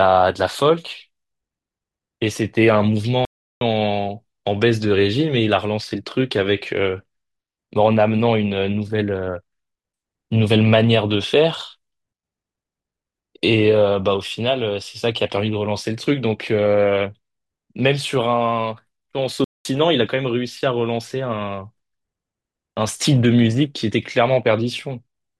la, de la folk et c'était un mouvement en, en baisse de régime et il a relancé le truc avec euh, bah, en amenant une nouvelle, euh, une nouvelle manière de faire. Et euh, bah, au final, euh, c'est ça qui a permis de relancer le truc. Donc, euh, même sur un, en s'obstinant, il a quand même réussi à relancer un, un style de musique qui était clairement en perdition.